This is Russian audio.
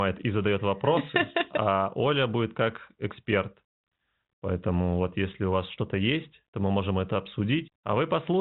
и задает вопросы, а Оля будет как эксперт. Поэтому вот если у вас что-то есть, то мы можем это обсудить, а вы послушать